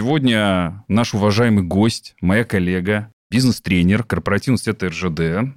сегодня наш уважаемый гость, моя коллега, бизнес-тренер корпоративного сета РЖД